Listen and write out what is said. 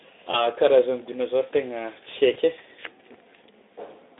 A karazany dinôzôro tegna tsy haiky e.